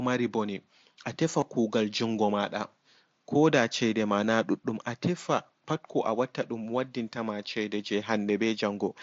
ɗomari ɓone atefa kuugal jungo maɗa koɗa ceɗe ma na ɗuɗɗum atefa pat ko waɗɗin tama ceɗe jei hanɗe ɓe jango